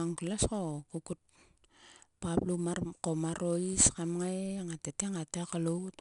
mang klues ko kut pavloum mar ko mor o is kam ngat kngai klout